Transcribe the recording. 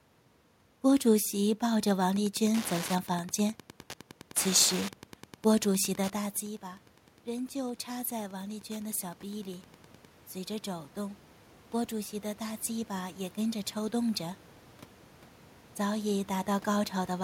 郭主席抱着王丽娟走向房间。此时，郭主席的大鸡巴仍旧插在王丽娟的小臂里，随着走动，郭主席的大鸡巴也跟着抽动着。早已达到高潮的